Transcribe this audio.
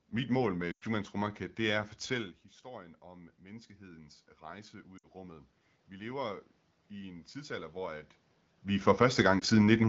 Mit mål med Schumanns Romanka, det er at fortælle historien om menneskehedens rejse ud rummet. Vi lever i en tidsalder, hvor at vi for første gang siden